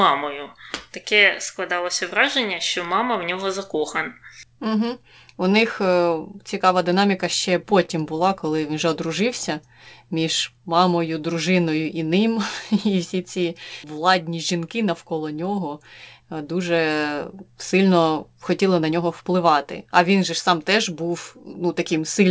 мамою. Таке складалося враження, що мама в нього закохана. Угу. У них е, цікава динаміка ще потім була, коли він вже одружився між мамою, дружиною і ним, і всі ці владні жінки навколо нього. Е, дуже сильно хотіли на нього впливати. А він же ж сам теж був ну, таким сильним